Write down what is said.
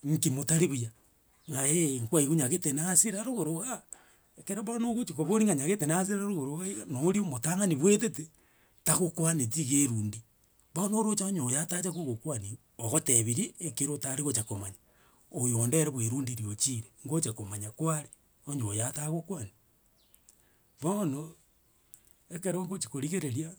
nki motari buya, ng'a eh nkwaigwa nyagete nasira rogoro igaa. Ekero bono ogochi kobori ng'a nyagete nasira rogoro iga na ooria omotang'ani gwetete, tagokwaneti iga erundi, bono oroche onye oyo atacha kogokwani ogotebiri, ekere otare gocha komanya. Oyo onde ere bwerundiri ochire, ngocha komanya kware, onye oyo atagokwani. Bono, ekero ogochi korigereria,